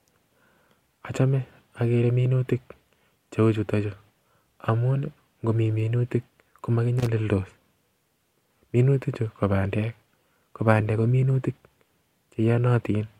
Achome ageere minutik cheuchuton chu amun ngomi minutia komokinyolildos, minutik ko bandek cheiyonotin